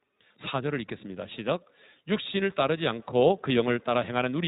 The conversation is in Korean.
사절을 읽겠습니다. 시작. 육신을 따르지 않고 그 영을 따라 행하는